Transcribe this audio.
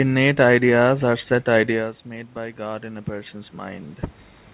Innate ideas are set ideas made by God in a person's mind.